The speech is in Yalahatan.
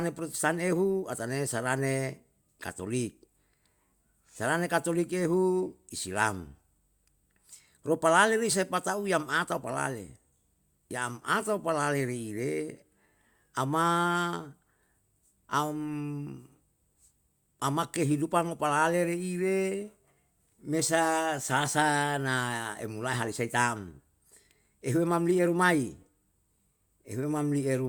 protestan ehu atane sarane katolik, sarane katolik ehu islam. lopalale lesi sepa ta'u yam ata opalale, yam ata opalale rire ama am ama kehidupan mo palale re ire mesa sasa na e mulai hale sai ta'm. ehue mam li'e rumai, ehue mam li'e